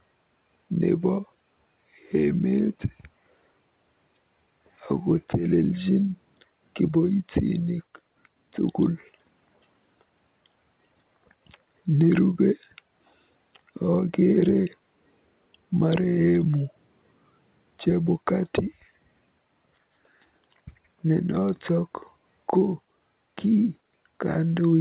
nebo emet akoteleljin kiboitinik tugul. Nerube akeere marehemu Chebukati ne notok ko ki kandoindet